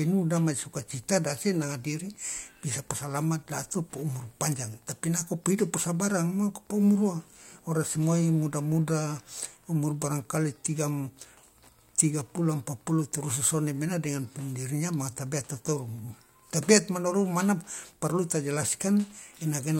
penuh damai sukacita de ase nanga diri bisa po salamat laato po umur panjang tapi nako po hidup po sabarang memang kapo umur wa oras moi muda muda umur barangkali tiga puluh empat puluh turus yo sone mena dengan pendirinya manga tabeat ya torou tabeat madorou mana parlu ta jelaskan ena gena